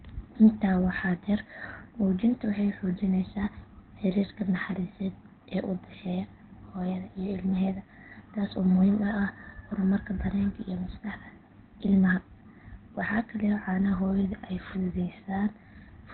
Intaa waxaa dheer nuujintu waxay xoojinaysaa xiriirka naxariiseed ee u dhexeeya hooyada iyo ilmaheeda taas oo muhiim u ah horumarka dareenka iyo maskaxda ilmaha. Waxaa kale oo caanaha hooyadu ay